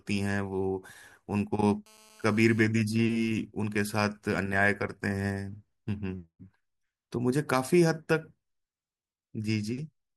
हैं वो उनको कबीर बेदी जी उनके साथ अन्याय करते हैं हम्म हम्म। तो मुझे काफी हद तक जी जी